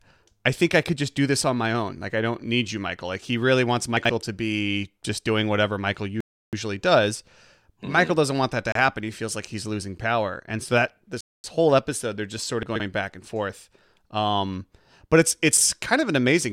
I think I could just do this on my own. Like, I don't need you, Michael. Like, he really wants Michael to be just doing whatever Michael usually does. Mm-hmm. Michael doesn't want that to happen. He feels like he's losing power. And so that this whole episode, they're just sort of going back and forth. Um, but it's it's kind of an amazing